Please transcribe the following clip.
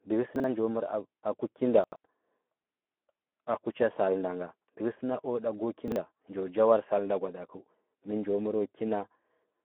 dəhə njo kwa ku ki nda a ku cha sal nda nga dəhə sə nan jo gwa. a mər ku ki nda njo jawar sal nda gwa daku mə njo mətro ki na